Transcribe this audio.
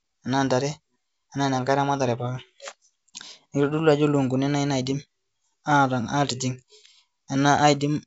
ena ntare enaa enkae ramatare Nitodolu ajo ilukunguni nai naidim atijing